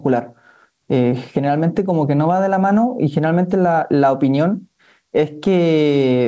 muscular. Eh, generalmente como que no va de la mano y generalmente la, la opinión es que